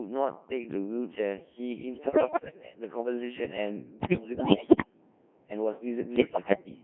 not take the wheelchair he interrupted the conversation and visibly and was visibly unhappy